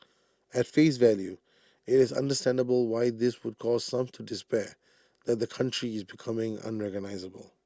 at face value IT is understandable why this would cause some to despair that the country is becoming unrecognisable